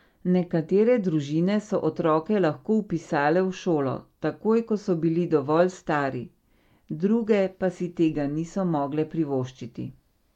Nekatere družine so otroke lahko vpisale v šolo, takoj ko so bili dovolj stari, druge pa si tega niso mogle privoščiti.